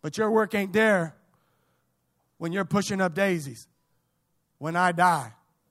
but your work ain't there when you're pushing up daisies, when I die.